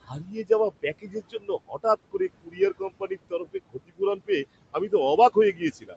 হারিয়ে যাওয়া প্যাকেজের জন্য হঠাৎ করে ক্যুরিয়ার কোম্পানির তরফে ক্ষতিপূরণ পেয়ে আমি তো অবাক হয়ে গেছিলাম!